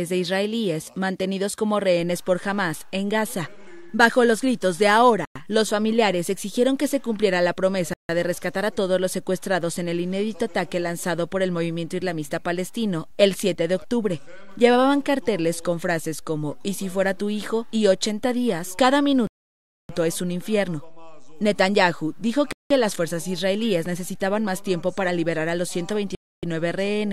de israelíes mantenidos como rehenes por Hamas en Gaza. Bajo los gritos de ahora, los familiares exigieron que se cumpliera la promesa de rescatar a todos los secuestrados en el inédito ataque lanzado por el movimiento islamista palestino el 7 de octubre. Llevaban carteles con frases como ¿y si fuera tu hijo? y 80 días, cada minuto es un infierno. Netanyahu dijo que las fuerzas israelíes necesitaban más tiempo para liberar a los 129 rehenes,